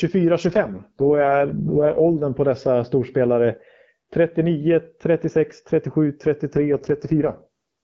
24-25, då är, då är åldern på dessa storspelare 39, 36, 37, 33 och 34.